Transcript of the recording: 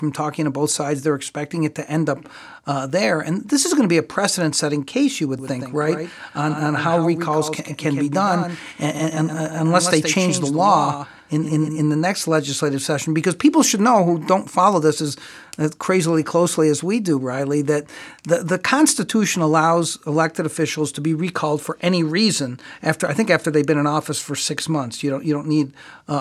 from talking to both sides, they're expecting it to end up uh, there. And this is going to be a precedent setting case, you would think, right, on, on how recalls can, can be done, and, and, and unless they change the law in, in, in the next legislative session because people should know who don't follow this is crazily closely as we do, Riley, that the, the Constitution allows elected officials to be recalled for any reason after I think after they've been in office for six months. You don't you don't need